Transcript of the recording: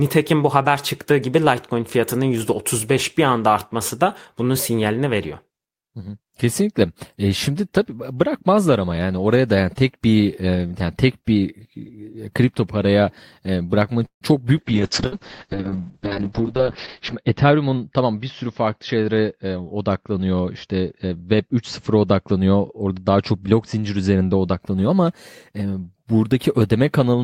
Nitekim bu haber çıktığı gibi Litecoin fiyatının %35 bir anda artması da bunun sinyalini veriyor. Hı hı. Kesinlikle. E, şimdi tabi bırakmazlar ama yani oraya da yani tek bir e, yani tek bir e, kripto paraya e, bırakmanın çok büyük bir yatırım. E, yani burada şimdi Ethereum'un tamam bir sürü farklı şeylere odaklanıyor. İşte Web 3.0'a odaklanıyor. Orada daha çok blok zincir üzerinde odaklanıyor ama buradaki ödeme kanalına